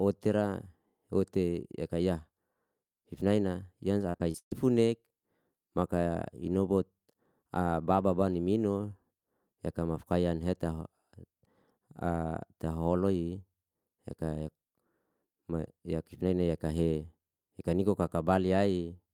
ote ra, ote yaka yah hifnai na yan akaise funek maka inobot baba baniminu yaka mafkayan hetoho teholoi yaka yakif nene yaka he. Ikaniku kakabal yae,